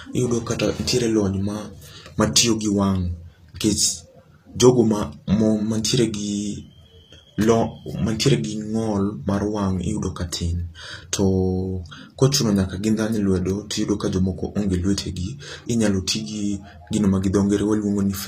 iyudo kata nitiere lony ma matiyo gi wang' kech jogo ma mo mantiere gi lony mantiere gi ng'ol mar wang' iyudo ka tin. To kochuno nyaka gindhany luedo, tiyudo ka jomoko onge gi luetegi inyalo ti gi gino ma gi dho ngere waluongo ni